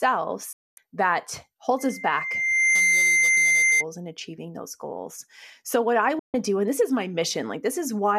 ourselves that holds us back from really working on our goals and achieving those goals. So what I to do and this is my mission, like this is why